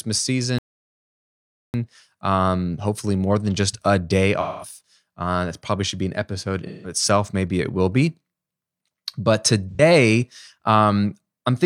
Christmas season, um, hopefully more than just a day uh, that probably should be an episode in itself. Maybe it will be. But today, um, I'm